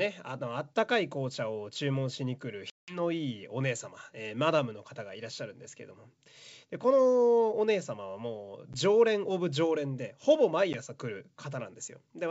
ね、あの、あったかい紅茶を注文しに来るのいいお姉様、えー、マダムの方がいらっしゃるんですけども。で、このお姉様はもう常連オブ常連で、ほぼ毎朝来る方なんですよ。で、